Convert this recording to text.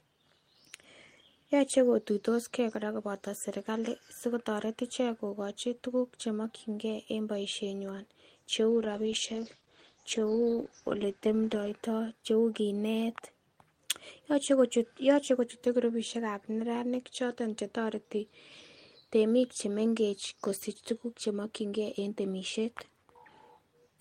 ,Yoche kotuitoskee kora koboto serikali, sikotoret ichek kokochi tuguk chemokyingee en boisienywan cheu rapisiek cheu oletemtoitoo cheu kinet ,Yoche kochute groupisiekab neranik choton chetoreti temik chemengech kosich tuguk choton chemokyingee en temisiet,